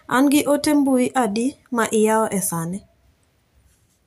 An gi ote mbui adi ma iyawo e sani.